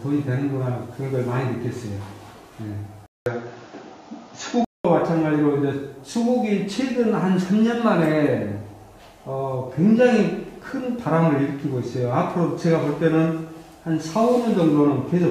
돈이 되는구나 그런 걸 많이 느꼈어요. 예. 그래서 수국도 마찬가지로 이제 수국이 최근 한 3년 만에 어 굉장히 큰 바람을 일으키고 있어요. 앞으로 제가 볼 때는 한 4, 5년 정도는 계속